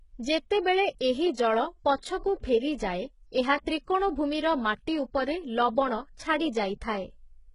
ଯେତେବେଳେ ଏହି ଜଳ ପଛକୁ ଫେରିଯାଏ, ଏହା ତ୍ରିକୋଣଭୂମିର ମାଟି ଉପରେ ଲବଣ ଛାଡି଼ଯାଇଥାଏ ।